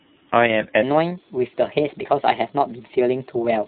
I am annoyed with the haze because I have not been feeling too well